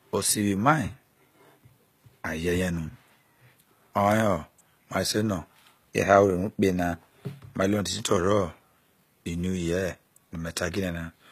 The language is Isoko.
osiwi mai a ye ye no oye ho mare se na eha utero ukpe na mare lu no o te ti to ori new year oye me ta gine na